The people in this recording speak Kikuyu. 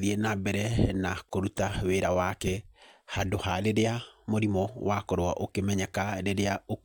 nambere na kũruta wĩra wake, handũ ha rĩrĩa mũrimũ wakorwo ũkĩmenyeka rĩrĩa